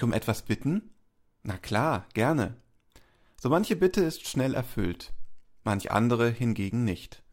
um etwas bitten? Na klar, gerne. So manche Bitte ist schnell erfüllt, manch andere hingegen nicht.